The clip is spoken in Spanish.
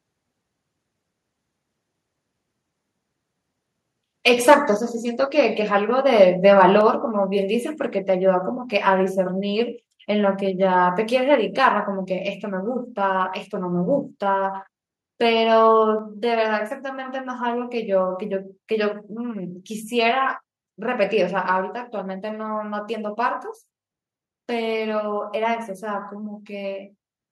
exacto, o sea, sí siento que, que es algo de, de valor, como bien dices, porque te ayuda como que a discernir en lo que ya te quieres dedicar, ¿no? Como que esto me gusta, esto no me gusta, pero de verdad exactamente no es algo que yo, que yo, que yo mm, quisiera repetir, o sea, ahorita actualmente no, no atiendo partos, pero era eso, o sea, como que,